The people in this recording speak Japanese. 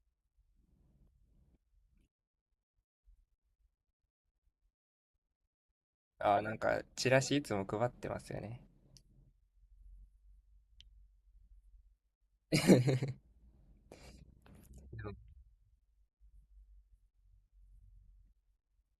ああ、なんか、チラシいつも配ってますよね。でも